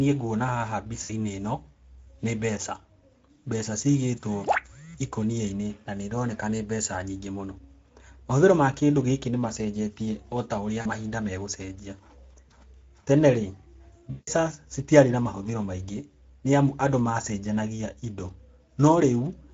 niĩ nguona haha mbica-inĩ ĩno nĩ mbeca. Mbeca ciigĩtwo ikũnia-inĩ na nĩ ironeka nĩ mbeca nyingĩ mũno. Mahũthĩro ma kĩndũ gĩkĩ nĩ macenjetie o ta ũrĩa mahinda megũcenjia. Tene rĩ, mbeca citiarĩ na mahũthĩro maingĩ nĩ amu andũ macenjanagia indo. No rĩu